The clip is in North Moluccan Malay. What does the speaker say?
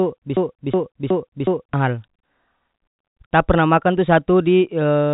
mahal ta pernah makan tu satu di